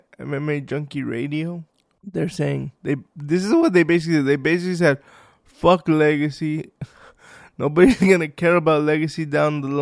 MMA Junkie Radio they're saying they this is what they basically they basically said fuck legacy nobody's gonna care about legacy down the